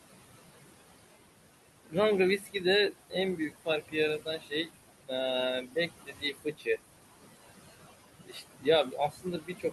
Kanka viskide en büyük farkı yaratan şey eee, beklediği fıçı. İşte ya aslında birçok